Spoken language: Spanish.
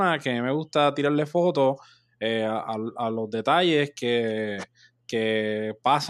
que me gusta tirarle fotos eh, a, los detalles que, pasan